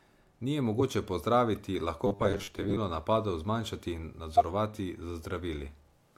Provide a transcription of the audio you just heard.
Ni je mogoče pozdraviti, lahko pa je število napadov zmanjšati in nadzorovati z zdravili.